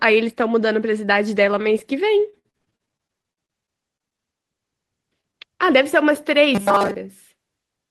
Aí eles estão mudando pra cidade dela mês que vem. Ah, deve ser umas três horas.